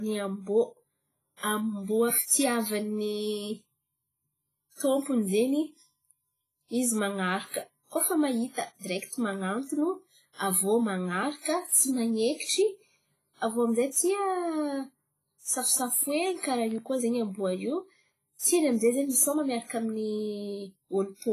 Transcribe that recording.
amboa fitiavan̈y tômpon̈y zen̈y izy man̈araka koa fa mahita direkty man̈antono. Aviô man̈araka tsy man̈ekitry aviô amin'jay tià safosafoen̈y karà io koa amboa io. Tian̈y amin'zay zen̈y misôma miaraka amin'olo